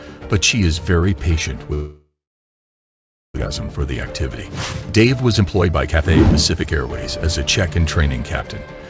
but she is very patient enthusiasm for the activity. Dave was employed by Cathay Pacific Airways as a check-in training captain,